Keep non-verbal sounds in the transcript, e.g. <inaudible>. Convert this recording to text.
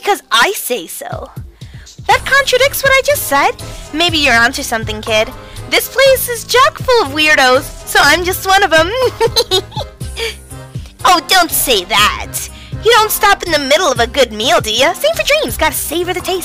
because I say so. That contradicts what I just said. Maybe you're onto something, kid. This place is chock full of weirdos, so I'm just one of them. <laughs> oh, don't say that. You don't stop in the middle of a good meal, do you? Same for dreams. Gotta savor the taste.